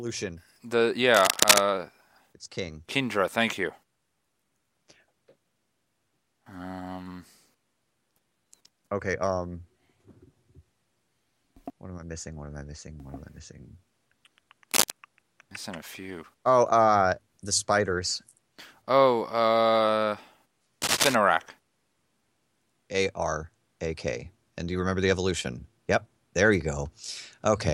evolution. The yeah. Uh, it's King. Kingdra, thank you. Um. Okay. Um. What am I missing? What am I missing? What am I missing? Missing a few. Oh, uh, the spiders. Oh, uh, Spinarak. A R A K. And do you remember the evolution? Yep. There you go. Okay.